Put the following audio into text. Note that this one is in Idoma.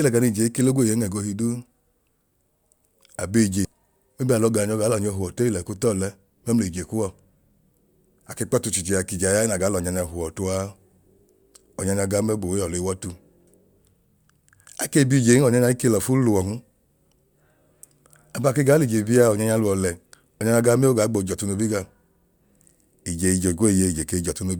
lẹga n'ije ike l'ogweeyen ẹgohi duu, abiije maybe alọ gaa anyọ gaa l'ọnya ohuọ ọtu ei lẹ ku tọọlẹ mẹmlije kuwọ, ake kpọtu chijea kije a yaẹ naa nyọ gaa l'ọnya nyaa huọ ọtu a, ọnya nya ga mẹa ogboo yuwọ ẹliiw'ọtu. Akee biijen ọnya nya ike lọfu luwọn abaa ke gaa l'ije biaa ọnya nya luwọ lẹ, ọnya nya ga mẹaa ogaa gboo j'ọtu nobi gaa. Ije ijogweeye ije kei j'ọtu nobi